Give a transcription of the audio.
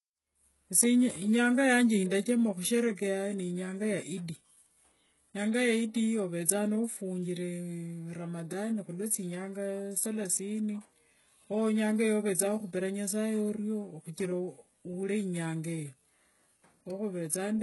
Esye nyanga yanje ya ndachama khusherekea nyanga ya idi. Nyanga ya idi eyo ovethanga nofungire ramadhani khulwe thinyanga salasini, kho nyanga eyo ovethanga okhupira nyasaye oryo huchira khulweinyanga eyo. Kho khuvethanga